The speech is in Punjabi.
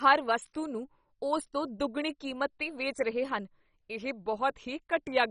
ਹਰ ਵਸਤੂ ਨੂੰ ਉਸ ਤੋਂ ਦੁੱਗਣੀ ਕੀਮਤ 'ਤੇ ਵੇਚ ਰਹੇ ਹਨ। ਇਹ ਬਹੁਤ ਹੀ ਘਟੀਆ